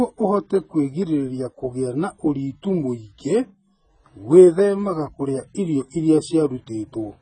ũhote kwĩgirĩrĩria kũgĩa na ũritũ mũingĩ, gwĩthemaga kũrĩa irio iria ciarutĩtwo.